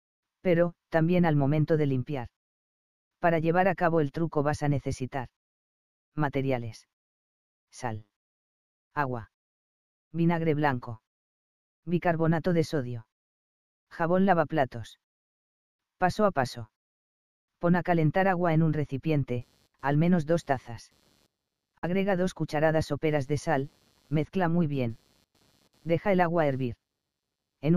Pero, también al momento de limpiar. Para llevar a cabo el truco vas a necesitar materiales. Sal agua. Vinagre blanco. Bicarbonato de sodio. Jabón lavaplatos. Paso a paso. Pon a calentar agua en un recipiente, al menos dos tazas. Agrega dos cucharadas soperas de sal, mezcla muy bien. Deja el agua hervir. En